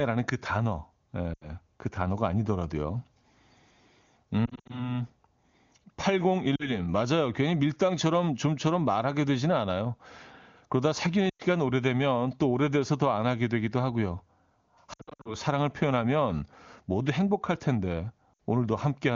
그 단어, 예, 그 단어가 아니더라도요. 음, 8011님, 맞아요. 괜히 밀당처럼, 좀처럼 말하게 되지는 않아요. 그러다 사귀는 시간 오래되면 또 오래돼서 더 안 하게 되기도 하고요. 하루하루 사랑을 표현하면 모두 행복할 텐데, 오늘도 함께하는